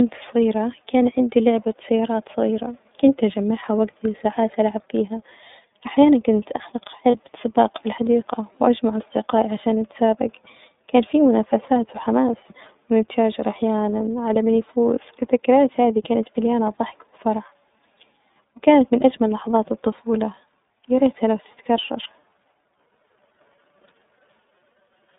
كنت صغيرة كان عندي لعبة سيارات صغيرة، كنت أجمعها وأقظي ساعة ألعب بيها أحيانا كنت أخلق حلقة سباق بالحديقة وأجمع أصدقائي عشان نتسابج، كان في منافسات وحماس ونتشاجر أحيانا علي مين يفوز، الذكريات هادي كانت مليانة ظحك وفرح وكانت من أجمل لحظات الطفولة ياريتها لو تتكرر.